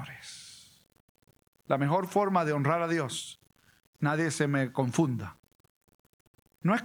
señores. La mejor forma de honrar a Dios, nadie se me confunda, no es